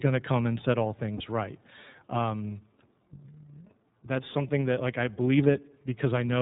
going to come and set all things right. Um, that's something that like I believe it because I